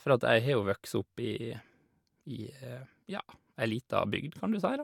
For at jeg har jo vokst opp i i, ja, ei lita bygd, kan du si, da.